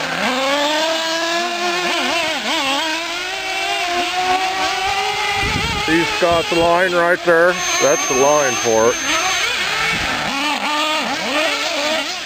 He's got the line right there. That's the line for it.